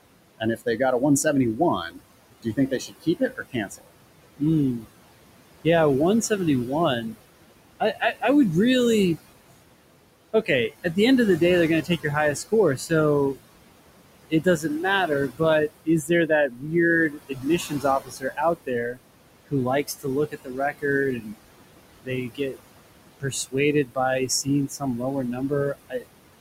and if they got a 171, do you think they should keep it or cancel? Mm. Yeah, 171. I, I, I would really okay, at the end of the day, they're going to take your highest score. So it doesn't matter. But is there that weird admissions officer out there who likes to look at the record and they get persuaded by seeing some lower number? I,